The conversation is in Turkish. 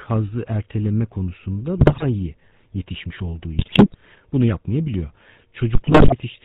hazzı erteleme konusunda daha iyi yetişmiş olduğu için bunu yapmayabiliyor. Çocuklar